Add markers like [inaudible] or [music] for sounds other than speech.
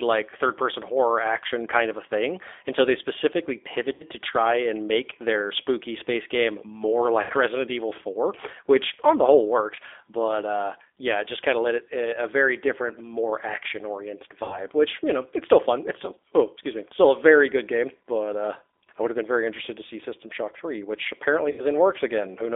like third person horror action kind of a thing. And so they specifically pivoted to try and make their spooky space game more like [laughs] Resident Evil 4, which on the whole works. But uh, yeah, just kind of let it a very different, more action oriented vibe, which, you know, it's still fun. It's still, oh, excuse me, still a very good game, but uh, I would have been very interested to see System Shock 3, which apparently in works again. Who